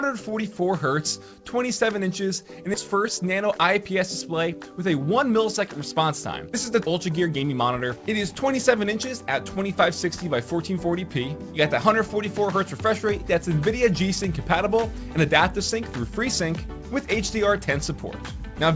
144 144Hz, 27 inches, and first nano IPS display with a 1 millisecond response time. This is the UltraGear gaming monitor. It is 27 inches at 2560 by 1440p. You got the 144 hz refresh rate that's NVIDIA G-Sync compatible and adaptive sync through FreeSync with HDR10 support. Now